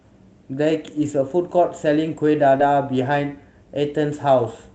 there is a food court selling Kuih Dadar behind Ethie's house